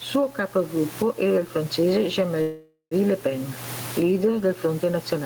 Suo capogruppo era il francese Jean-Marie Le Pen, leader del Fronte Nazionale.